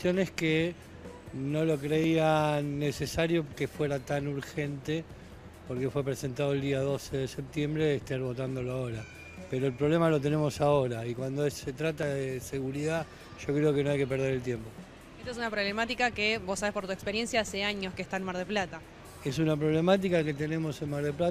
es que no lo creían necesario que fuera tan urgente porque fue presentado el día 12 de septiembre, estar votándolo ahora. Pero el problema lo tenemos ahora y cuando se trata de seguridad yo creo que no hay que perder el tiempo. Esta es una problemática que vos sabes por tu experiencia hace años que está en Mar de Plata. Es una problemática que tenemos en Mar de Plata